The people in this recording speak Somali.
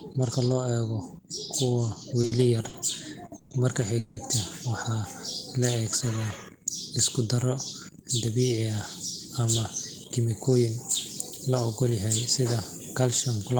marka loo eego kuwa weli yar. Marka xiga, waxaa la adeegsadaa isku darro dabiici ah ama kiimikooyin la oggol yahay sida calcium